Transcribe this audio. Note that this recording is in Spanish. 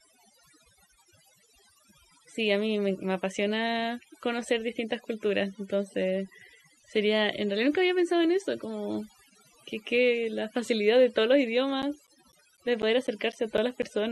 Sí, a mí me, me apasiona conocer distintas culturas, entonces sería, en realidad nunca había pensado en eso, como que, que la facilidad de todos los idiomas, de poder acercarse a todas las personas.